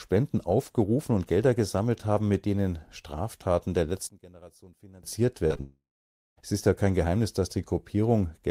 Spenden aufgerufen und Gelder gesammelt haben, mit denen Straftaten der letzten Generation finanziert werden Es ist ja kein Geheimnis, dass die Gruppierung